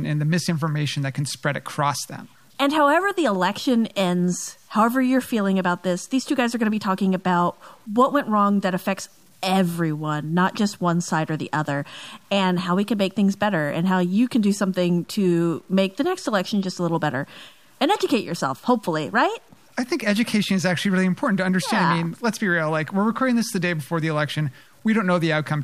and the misinformation that can spread across them. And however the election ends, however you're feeling about this, these two guys are going to be talking about what went wrong that affects everyone, not just one side or the other, and how we can make things better and how you can do something to make the next election just a little better and educate yourself, hopefully, right? I think education is actually really important to understand. Yeah. I mean, let's be real. Like, we're recording this the day before the election we don't know the outcome